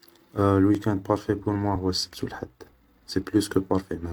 الويكاند بارفي بور موا هو السبت و الاحد, سي بلوس كو بارفي مام